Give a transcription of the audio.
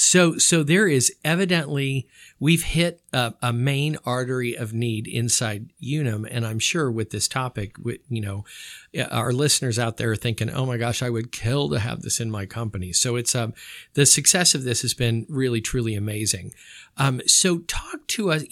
So so there is evidently we've hit a, a, main artery of need inside Unum, and I'm sure with this topic, you know, our listeners out there are thinking, "Oh my gosh, I would kill to have this in my company." So it's um the success of this has been really truly amazing. Um, so talk to us,